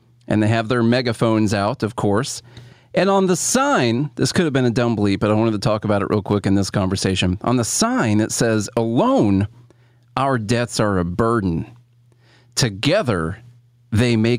and they have their megaphones out, of course. And on the sign, this could have been a dumb bleep, but I wanted to talk about it real quick in this conversation. On the sign, it says, Alone, our debts are a burden. Together, they make